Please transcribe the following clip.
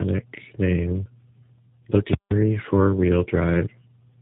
backronymic name, "Luxury Four Wheel Drive".